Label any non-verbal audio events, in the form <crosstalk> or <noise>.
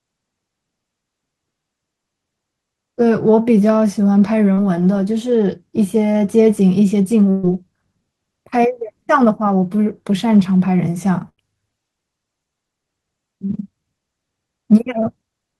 <laughs> 对，我比较喜欢拍人文的，就是一些街景、一些静物。拍人像的话，我不不擅长拍人像。你？